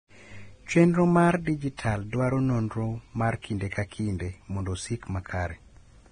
chenro mar dijital dwaro nonro mar kinde ka kinde mondo osik makare